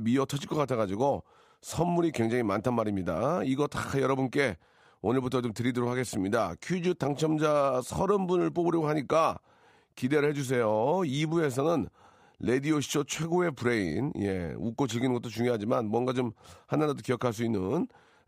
미어 터질 것 같아가지고 선물이 굉장히 많단 말입니다. 이거 다 여러분께 오늘부터 좀 드리도록 하겠습니다. 퀴즈 당첨자 30분을 뽑으려고 하니까 기대를 해주세요. 2부에서는 레디오쇼 최고의 브레인, 예, 웃고 즐기는 것도 중요하지만 뭔가 좀 하나라도 기억할 수 있는,